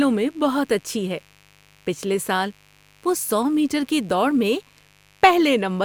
میں بہت اچھی ہے۔ پچھلے سال وہ سو میٹر کی دوڑ میں پہلے نمبر